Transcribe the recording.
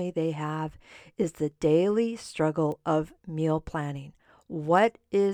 me they have is the daily struggle of meal planning. What is